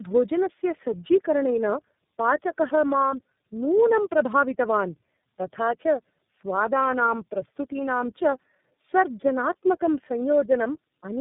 भोजनस्य सज्जीकरणेन पाचकः मां नूनं प्रभावितवान्, तथा च स्वादानां, प्रस्तुतीनां च सर्जनात्मकं संयोजनम्